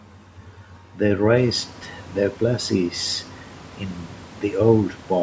They raised their glasses in the old